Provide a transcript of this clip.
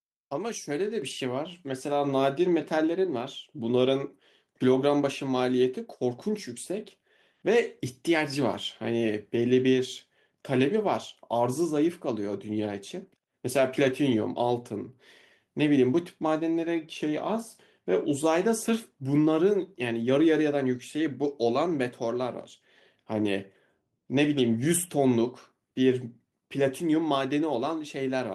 Ama şöyle de bir şey var. Mesela nadir metallerin var. Bunların kilogram başı maliyeti korkunç yüksek ve ihtiyacı var. Hani belli bir talebi var. Arzı zayıf kalıyor dünya için. Mesela platinyum, altın, ne bileyim bu tip madenlere şey az ve uzayda sırf bunların yani yarı yarıya'dan yükseği bu olan meteorlar var. Hani ne bileyim 100 tonluk bir platinyum madeni olan şeyler var.